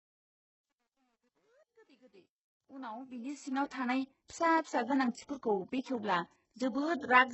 policy फाननाय समाव जोबोद गोदै गोदै, उनाव बिनि सिङाव थानाय फिसा फिसा गोनांथिफोरखौ बेखेवब्ला जोबोद राग